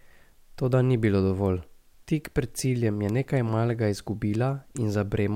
Toda ni bilo dovolj, tik pred ciljem je nekaj malega izgubila in za